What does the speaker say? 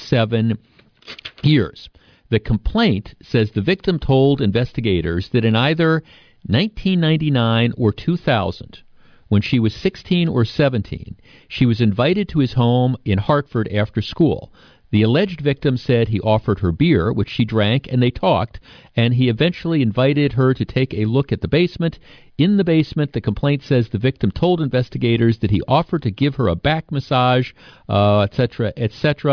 years. The complaint says the victim told investigators that in either 1999 or 2000, when she was 16 or 17, she was invited to his home in Hartford after school. The alleged victim said he offered her beer, which she drank, and they talked, and he eventually invited her to take a look at the basement. In the basement, the complaint says the victim told investigators that he offered to give her a back massage, etc., uh, etc.